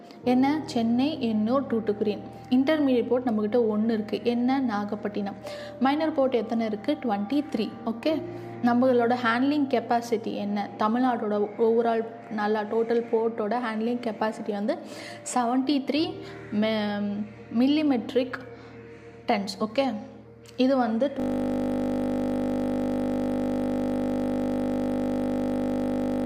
என்ன சென்னை என்னோ டூட்டுக்குரியன் intermediate board நம்மக்கிட்ட ஒன்று இருக்குது என்ன நாகப்பட்டினம் மைனர் போர்ட் எத்தனை இருக்குது டுவெண்ட்டி த்ரீ ஓகே நம்மளோட ஹேண்ட்லிங் கெப்பாசிட்டி என்ன தமிழ்நாட்டோட ஓவரால் நல்லா டோட்டல் போர்ட்டோட ஹேண்ட்லிங் கெப்பாசிட்டி வந்து seventy three millimetric tons okay இது வந்து